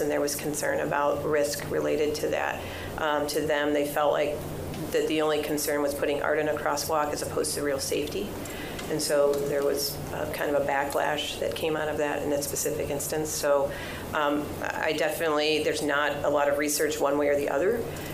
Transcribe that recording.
and there was concern about risk related to that. Um, to them, they felt like that the only concern was putting art in a crosswalk as opposed to real safety. And so there was uh, kind of a backlash that came out of that in that specific instance. So um, I definitely, there's not a lot of research one way or the other